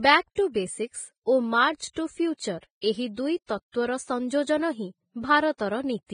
back to basics ଓ march to future ଏହି ଦୁଇ ତତ୍ତ୍ୱର ସଂଯୋଜନ ହିଁ ଭାରତର ନୀତି